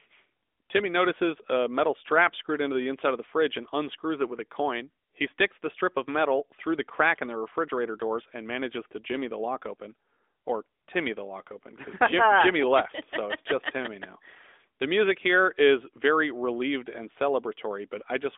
Timmy notices a metal strap screwed into the inside of the fridge and unscrews it with a coin. He sticks the strip of metal through the crack in the refrigerator doors and manages to jimmy the lock open. Or Timmy the lock open, because Jim, Jimmy left, so it's just Timmy now. The music here is very relieved and celebratory, but I just